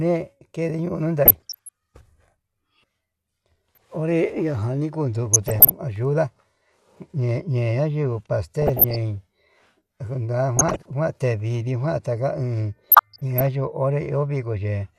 yedi ñuu nundai onre ñajan ninduku kutunde ayuda, ñeñe ayuu pastel ñei ndeda kuan tevii nidijuan taka uun njuanyuu onré ndio viko ye'e